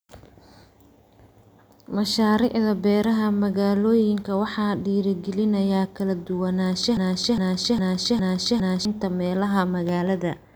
Mashaariicda beeraha magaalooyinka waxay dhiirigeliyaan kala duwanaanshaha meelaha magaalada.